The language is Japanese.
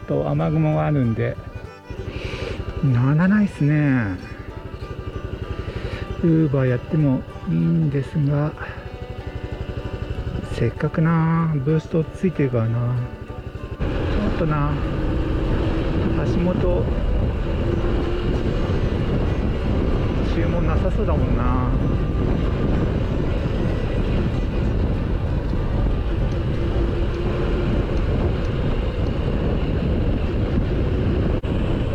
ょっと雨雲があるんでならないっすねウーバーやってもいいんですがせっかくなブーストついてるからなちょっとな足元注文なさそうだもんな